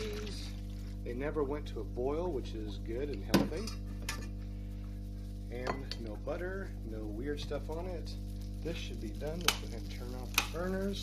these. They never went to a boil, which is good and healthy. And no butter, no weird stuff on it. This should be done. Let's go ahead and turn off the burners.